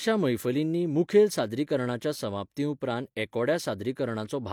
मैफलींनी मुखेल सादरीकरणाच्या समाप्ती उपरांत एकोड्या सादरीकरणाचो